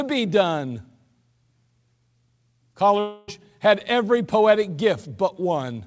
be done. Coleridge had every poetic gift but one